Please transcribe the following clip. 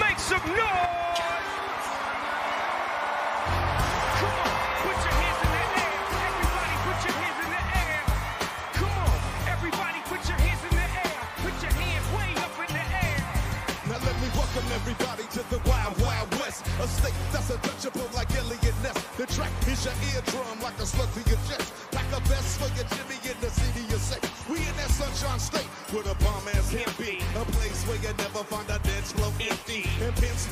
A stick that's untouchable like Elliot Ness. The track hits your eardrum like a slug to your chest. Like a best for your Jimmy in the city of sex. We in that sunshine state where the bomb ass can be. A place where you never find a dead slow empty. And pimps